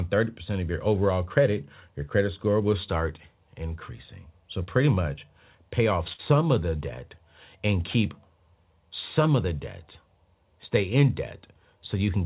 30% of your overall credit, your credit score will start increasing. So, pretty much pay off some of the debt and keep some of the debt, stay in debt so you can